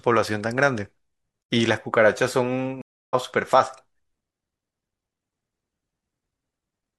población tan grande. Y las cucarachas son un súper fácil.